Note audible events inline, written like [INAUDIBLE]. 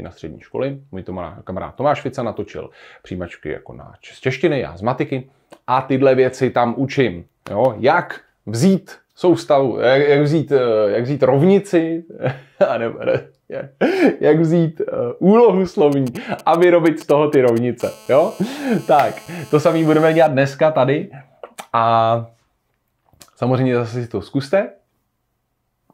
na střední školy. Můj to kamarád Tomáš Fica natočil přijímačky jako na češtiny, a z matiky. A tyhle věci tam učím. Jo? Jak vzít soustavu, jak, jak, vzít, eh, jak vzít rovnici, [LAUGHS] a nebo, ne, jak vzít eh, úlohu slovní a vyrobit z toho ty rovnice. Jo? Tak, to samý budeme dělat dneska tady a samozřejmě zase si to zkuste